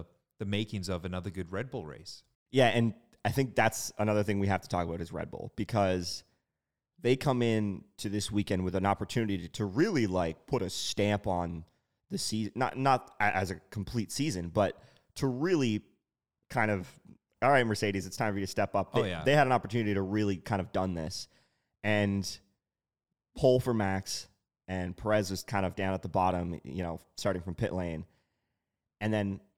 the makings of another good Red Bull race. Yeah, and I think that's another thing we have to talk about is Red Bull because they come in to this weekend with an opportunity to, to really like put a stamp on the season not not as a complete season but to really kind of all right mercedes it's time for you to step up oh, they, oh, yeah. they had an opportunity to really kind of done this and pole for max and perez was kind of down at the bottom you know starting from pit lane and then